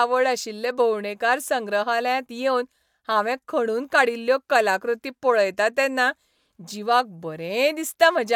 आवड आशिल्ले भोंवडेकार संग्रहालयांत येवन हांवें खणून काडिल्ल्यो कलाकृती पळयतां तेन्ना जिवाक बरें दिसता म्हज्या.